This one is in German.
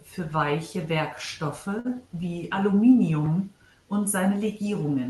für weiche Werkstoffe wie Aluminium und seine Legierungen.